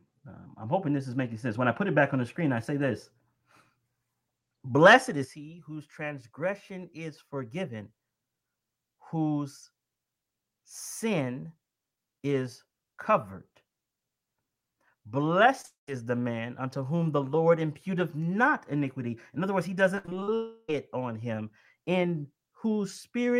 um, I'm hoping this is making sense. When I put it back on the screen, I say this Blessed is he whose transgression is forgiven, whose sin is covered. Blessed is the man unto whom the Lord imputeth not iniquity. In other words, he doesn't lay it on him, in whose spirit